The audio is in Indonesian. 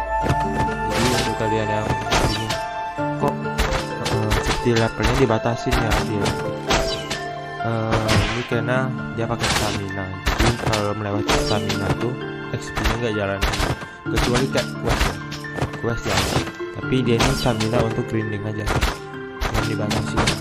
jadi untuk kalian yang ingin kok eh, di levelnya dibatasin ya di eh, ini karena dia pakai stamina jadi kalau melewati stamina tuh XP nya nggak jalan kecuali kayak quest ya quest jalan tapi dia ini stamina untuk grinding aja yang dibatasi